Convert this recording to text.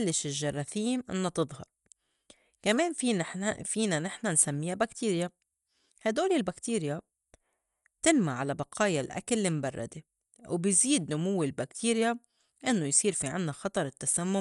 تبلّش الجراثيم إنّا تظهر كمان في- نحن- فينا نحن نسميّا باكتيريا، هيدول الباكتيريا بتنمى على بقايا الأكل المْبرّدة وبيزيد نمو البكتيريا إنّو يصير في عِنّا خطر لتسمُّم